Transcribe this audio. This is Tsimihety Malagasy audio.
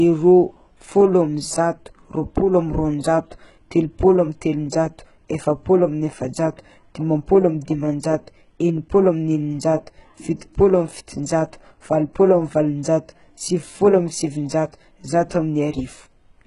Zero, fôlo ambizato, rôpolo amy roanjato, telopolo amy telonjato, efapolo amy efajato, dimampôlo amy dimanjato, enimpôlo amy eninjato, fitopôlo amy fitonjato, valopôlo amby valonjato, sivifôlo amy sivanjato, zato amin'ny arivo.